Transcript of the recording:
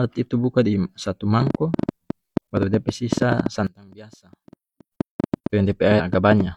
itu buka di satu mangko baru dia pe sisa santang biasa tu yang dia pe aer agak banya